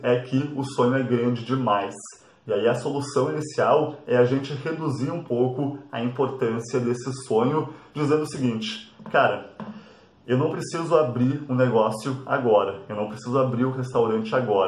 é que o sonho é grande demais. E aí a solução inicial é a gente reduzir um pouco a importância desse sonho, dizendo o seguinte, cara, eu não preciso abrir um negócio agora, eu não preciso abrir o um restaurante agora.